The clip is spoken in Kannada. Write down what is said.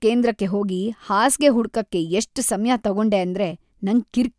ಕೇಂದ್ರಕ್ಕೆ ಹೋಗಿ ಹಾಸ್ಗೆ ಹುಡ್ಕಕೆ ಎಷ್ಟ್ ಸಮ್ಯ ತಗೊಂಡೆ ಅಂದ್ರೆ ನಂಗೆ ಕಿರ್ಕಿರಿ